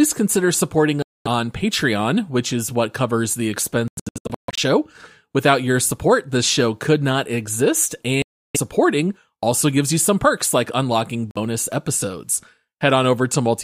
please consider supporting on Patreon, which is what covers the expenses of our show. Without your support, this show could not exist, and supporting also gives you some perks like unlocking bonus episodes. Head on over to